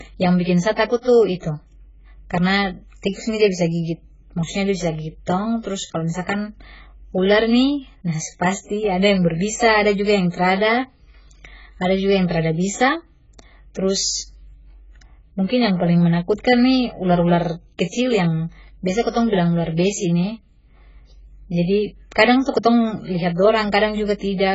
yang bikin sa takut tu itu. Karena tikus ini dia bisa gigit, maksudnya dia bisa gigit tong. Terus kalo misalkan ular ni, nah, su pasti ada yang berbisa ada juga yang trada, ada juga yang trada bisa. Terus mungkin yang paling menakutkan nih ular-ular kecil yang biasanya ketong bilang ular besi ni, jadi kadang tu ketong lihat dorang kadang juga tidak.